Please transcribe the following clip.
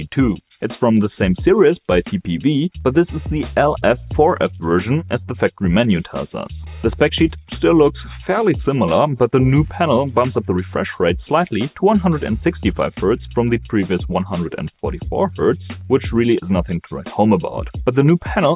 It's from the same series by TPV, but this is the LF4F version as the factory menu tells us. The spec sheet still looks fairly similar, but the new panel bumps up the refresh rate slightly to 165Hz from the previous 144Hz, which really is nothing to write home about. But the new panel